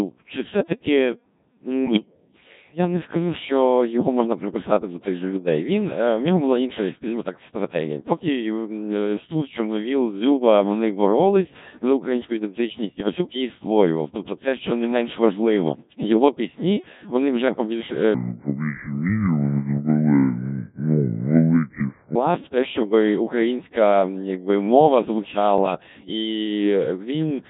чи все-таки ні? Я не скажу, що його можна приписати до тих же людей. Він е, в нього була інша, скажімо так, стратегія. Поки е, Стус, Чорновіл, Дзюба вони боролись за українську ідентичність, і Васюк її створював. Тобто, це що не менш важливо. Його пісні вони вже побільше по більшій мірі вони зробили ну великий вклад в те, щоб українська якби мова звучала, і він